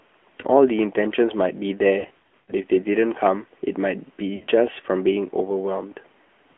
all the intentions might be there but if they didn't come IT might be just from being overwhelmed